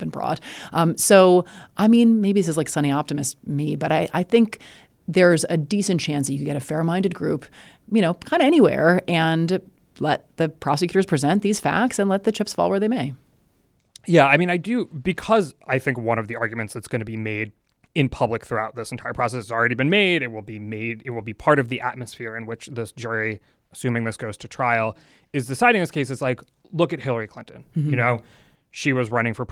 been brought. Um, so, I mean, maybe this is like sunny optimist me, but I, I think there's a decent chance that you get a fair minded group, you know, kind of anywhere and let the prosecutors present these facts and let the chips fall where they may. Yeah, I mean, I do because I think one of the arguments that's going to be made in public throughout this entire process. has already been made. It will be made. It will be part of the atmosphere in which this jury, assuming this goes to trial, is deciding this case. It's like, look at Hillary Clinton. Mm-hmm. You know, she was running for